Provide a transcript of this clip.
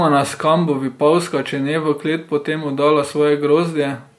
nas, kam bo Vipavska, če ne v klet, potem oddala svoje grozdje.